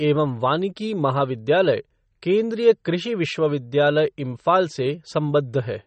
एवं वानिकी महाविद्यालय, केंद्रीय कृषि विश्वविद्यालय, इम्फाल से संबद्ध है।